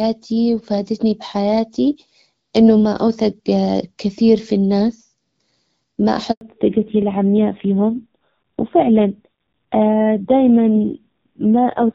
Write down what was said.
حياتي وفادتني بحياتي انه ما أوثق كثير في الناس ما احط ثقتي العمياء فيهم وفعلا دايما ما أوثق